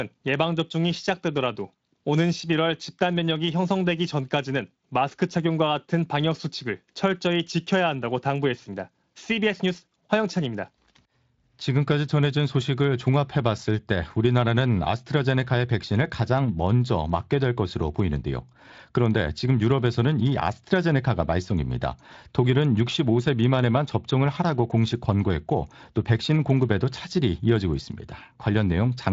예방접종이 시작되더라도 오는 11월 집단 면역이 형성되기 전까지는 마스크 착용과 같은 방역수칙을 철저히 지켜야 한다고 당부했습니다. CBS 뉴스 화영찬입니다. 지금까지 전해진 소식을 종합해 봤을 때 우리나라는 아스트라제네카의 백신을 가장 먼저 맞게 될 것으로 보이는데요. 그런데 지금 유럽에서는 이 아스트라제네카가 말썽입니다. 독일은 65세 미만에만 접종을 하라고 공식 권고했고 또 백신 공급에도 차질이 이어지고 있습니다. 관련 내용